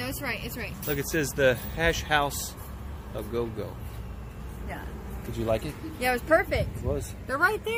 it's right, it's right. Look, it says the hash house of go-go. Yeah. Did you like it? Yeah, it was perfect. It was. They're right there.